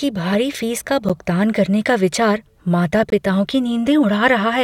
की भारी फीस का भुगतान करने का विचार माता पिताओं की नींदें उड़ा रहा है।